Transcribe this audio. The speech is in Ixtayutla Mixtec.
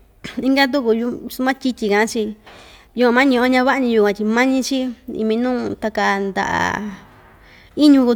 inka tuku yuv suꞌma tyityi kaꞌan‑chi yuan maa ñiꞌi‑yo ndyavaꞌa‑ñi yukuan tyi mañi‑chi iin minuu ta kaa ndaꞌa iñu kuu